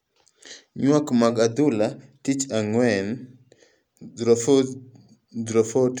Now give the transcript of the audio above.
Ywak mag adhula, Tich Ang'wen 04.04.2019: